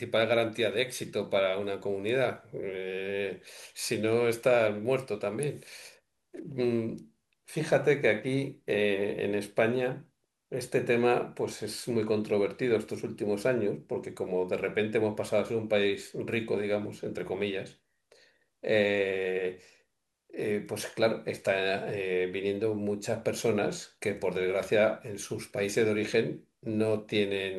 principal garantía de éxito para una comunidad. Eh, si no, estás muerto también. Mm, fíjate que aquí, eh, en España, este tema pues es muy controvertido estos últimos años, porque como de repente hemos pasado a ser un país rico, digamos, entre comillas, eh, eh, pues claro, está eh, viniendo muchas personas que por desgracia en sus países de origen no tienen